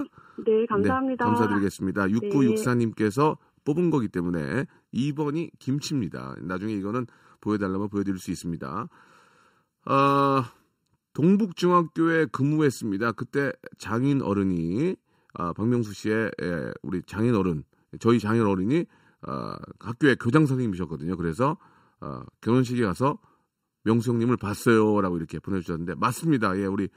네, 감사합니다. 네, 감사드리겠습니다. 6964님께서 뽑은 거기 때문에 2번이 김치입니다. 나중에 이거는 보여달라면 보여드릴 수 있습니다. 아, 동북중학교에 근무했습니다. 그때 장인 어른이 아, 박명수 씨의 예, 우리 장인 어른, 저희 장인 어른이 어, 학교의 교장 선생님이셨거든요. 그래서 어, 결혼식에 가서 명수 형님을 봤어요라고 이렇게 보내주셨는데 맞습니다. 예, 우리